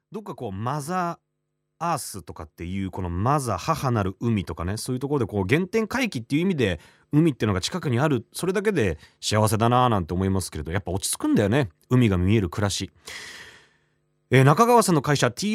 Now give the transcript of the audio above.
どっかこうマザーアースとかっていうこのマザー母なる海とかねそういうところでこう原点回帰っていう意味で海ってのが近くにあるそれだけで幸せだなーなんて思いますけれどやっぱ落ち着くんだよね海が見える暮らし。えー、中川さんの会社ティ